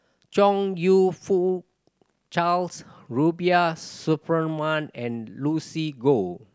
Chong You Fook Charles Rubiah Suparman and Lucy Goh